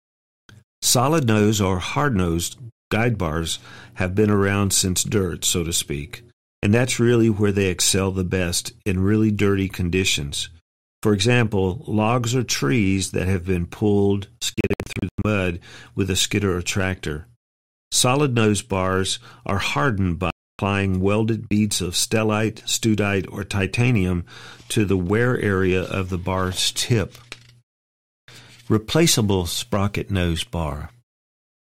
Solid nose or hard nosed guide bars have been around since dirt, so to speak, and that's really where they excel the best in really dirty conditions. For example, logs or trees that have been pulled, skidded through the mud with a skidder or tractor. Solid nose bars are hardened by applying welded beads of stellite, studite, or titanium to the wear area of the bar's tip. Replaceable sprocket nose bar.